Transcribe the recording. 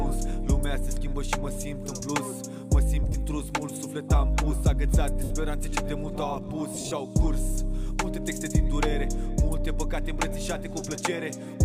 Lumea se schimbă și mă simt în plus Mă simt intrus, mult suflet am pus Agățat de speranțe ce de mult au apus și au curs Multe texte din durere Multe păcate îmbrățișate cu plăcere